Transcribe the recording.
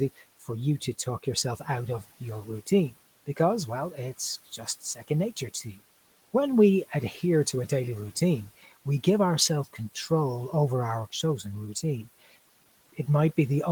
for you to talk yourself out of your routine because, well, it's just second nature to you. When we adhere to a daily routine, we give ourselves control over our chosen routine. It might be the